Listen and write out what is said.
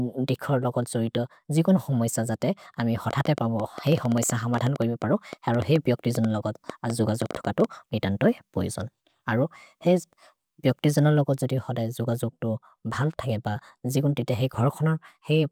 लोगो जोदि होत जुग जुक्तो भल् थगे ब जिगुन् ते ते हे घरखनत् हे